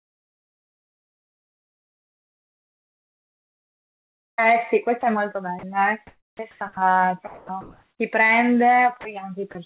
Eh sì, questa è molto bella, eh. Questa è proprio ti prende, poi anche i